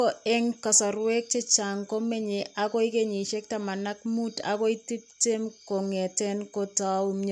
eng' kasarwek chechang' ko meny' akoi kenyisiek 15 akoi 20 kong'eteen ko tau